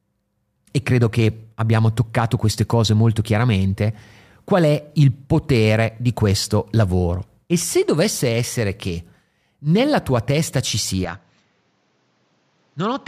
e credo che abbiamo toccato queste cose molto chiaramente, qual è il potere di questo lavoro. E se dovesse essere che nella tua testa ci sia. Non ho